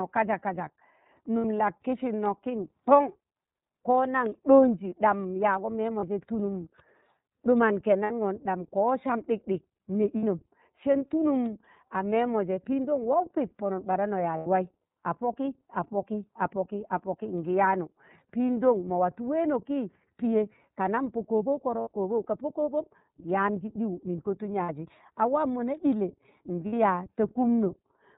kajak kajak nụm la kịisin no kim kong ko nang dọọnjị ɗam yaagon mẹmọjẹ tụlụm ɗụman keneṇgọn ɗam ko sam ɗikɗik nẹ ịnọm seṇ tụlụm a mẹmọ jẹ pịndong wau pịp pọnụm ɓadono yaaj waị a pọkị a pọkị a pọkị a pọkị ngi yaanụ pịndọng mọ watụ wẹẹnọ kị pịyẹ ka nam pọ kọbụw korok kobau ka po kobom yaan gi ɗịwụ mịn kọtụ yaaji. a wam mona ịlẹ ngị ya ta kụmnụ